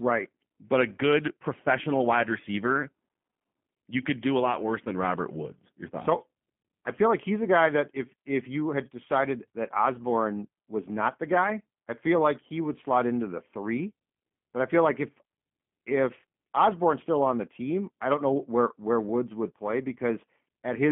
right? But a good professional wide receiver, you could do a lot worse than Robert Woods. Your thoughts? So I feel like he's a guy that if if you had decided that Osborne was not the guy, I feel like he would slot into the three. But I feel like if if Osborne's still on the team. I don't know where where Woods would play because at his